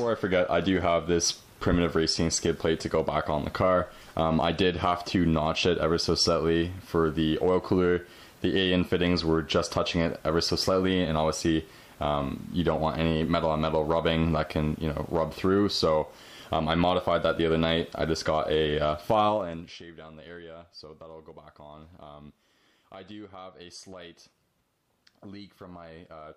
Before I forget, I do have this primitive racing skid plate to go back on the car. Um, I did have to notch it ever so slightly for the oil cooler. The AN fittings were just touching it ever so slightly, and obviously um, you don't want any metal on metal rubbing that can, you know, rub through. So um, I modified that the other night. I just got a uh, file and shaved down the area, so that'll go back on. Um, I do have a slight leak from my uh,